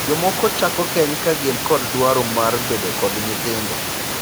Jomoko chako keny ka gin kod dwaro mar bedo kod nyithindo.